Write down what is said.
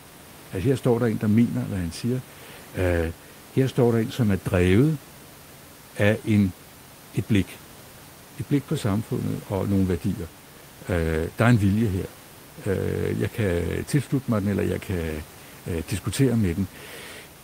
Altså her står der en, der mener, hvad han siger. Øh, her står der en, som er drevet af en, et blik. Et blik på samfundet og nogle værdier. Øh, der er en vilje her. Øh, jeg kan tilslutte mig den, eller jeg kan øh, diskutere med den.